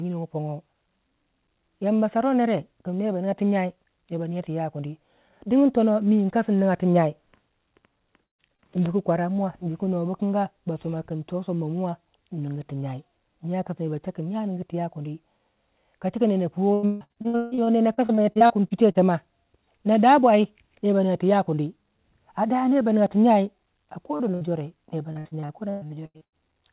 ma poguwoi yamba saruwai nere ner ba niga tu jyai ner ba nigiya yir tu ya kuni digin dono mii nkasi inigya tu jyai njuku kwara muwa no bikanga ba somakin toh somma muwa nninku tu jyai ya kasi ner ba che kin yiya ningu yir tu ya kuniya kachika ner na puwowei ma yo ner na kasi ba niga tu yakuni doncha ma na dabu ai nerba niga tu yakuni adaya ner ba niga tu jyai a kodono jore ner ba niga tu jyai kana dono jore